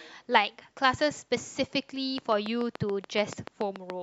like classes specifically for you to just foam roll